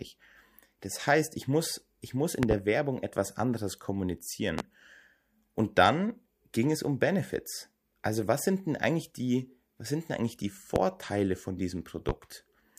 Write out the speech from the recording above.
Das heißt, ich muss, ich muss in der Werbung etwas anderes kommunizieren. Und dann ging es um Benefits. Also was sind denn eigentlich die was sind denn eigentlich die Vorteile von diesem Produkt?